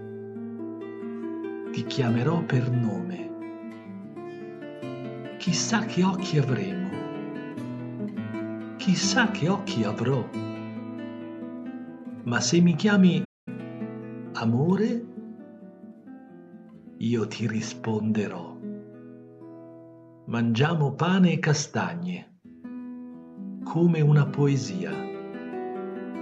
ti chiamerò per nome. Chissà che occhi avremo, chissà che occhi avrò. Ma se mi chiami amore, io ti risponderò mangiamo pane e castagne, come una poesia,